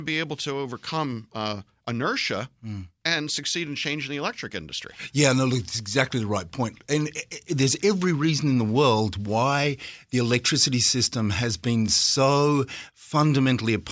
be able to overcome uh, inertia mm. and succeed in changing the electric industry? Yeah, no, look, it's exactly the right point. And eh, eh, there's every reason in the world why the electricity system has been so fundamentally